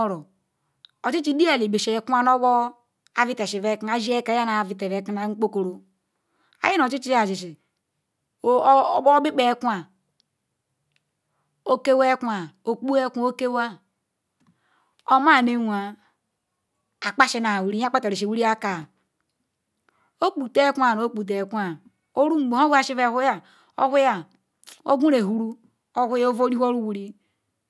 oro ochichi diali bisi akwa nu-owor abitazivekwu iya eku yaha abitazi vekwu na nkpokoro ayi-nu ochichi zizi obikpa ekwa okewaekwa opu-ekwa okwa omanewea akpasinawuri ya kpatasinu wuri aka oputa ekwa ha-oputee ekwa orungbe nhu owuyasi bu owuyia ogwu yehuru ohuyia ova berihuru wuri